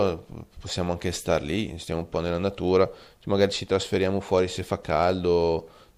possiamo anche star lì, stiamo un po' nella natura, magari ci trasferiamo fuori se fa caldo,